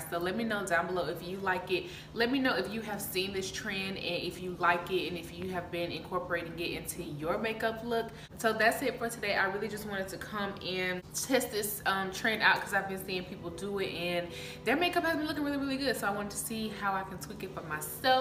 So let me know down below if you like it. Let me know if you have seen this trend and if you like it and if you have been incorporating it into your makeup look. So that's it for today. I really just wanted to come and test this um, trend out because I've been seeing people do it and their makeup has been looking really, really good. So I wanted to see how I can tweak it for myself.